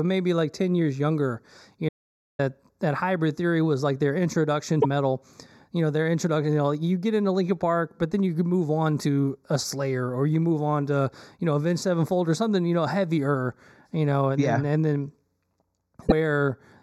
maybe like 10 years younger you that that hybrid theory was like their introduction metal you know their introduction you know you get into linkin park but then you can move on to a slayer or you move on to you know avenged sevenfold or something you know heavier you know and, yeah. then, and then where